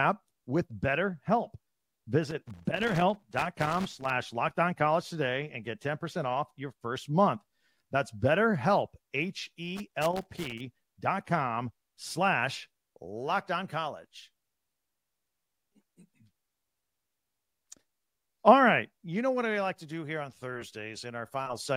map with better help. Visit betterhelp.com slash lockdown college today and get 10% off your first month. That's betterhelp, H E L P dot com slash lockdown college. All right. You know what I like to do here on Thursdays in our final